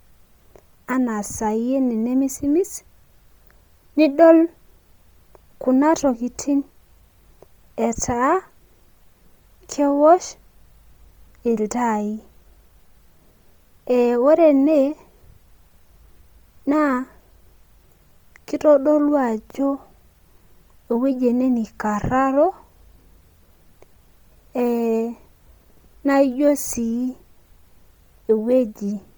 anaa sai ene nemisimis. kuna tokitin idol etaa keosh iltaai. ore ene, naa kitodolu ajo ewueji ene nikararo. naa ijo sii ewueji.